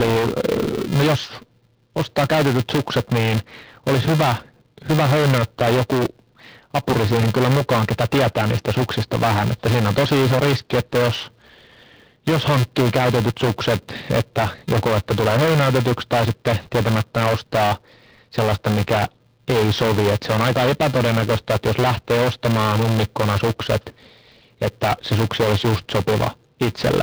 Eli äh, no jos ostaa käytetyt sukset, niin olisi hyvä, hyvä höynäyttää joku apuri siihen kyllä mukaan, ketä tietää niistä suksista vähän. Että siinä on tosi iso riski, että jos, jos hankkii käytetyt sukset, että joko että tulee höynäytetyksi tai sitten tietämättä ostaa sellaista, mikä ei sovi. Että se on aika epätodennäköistä, että jos lähtee ostamaan ummikkona sukset, että se suksi olisi just sopiva – itselle.